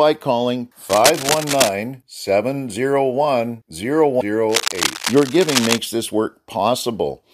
by calling 519-701-0108. Your giving makes this work possible,